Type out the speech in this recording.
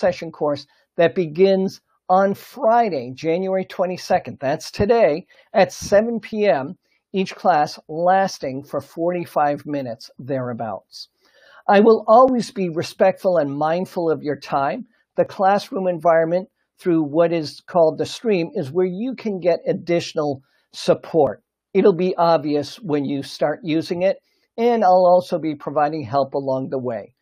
session course that begins on Friday, January 22nd. That's today at 7 p.m each class lasting for 45 minutes thereabouts. I will always be respectful and mindful of your time. The classroom environment through what is called the stream is where you can get additional support. It'll be obvious when you start using it, and I'll also be providing help along the way.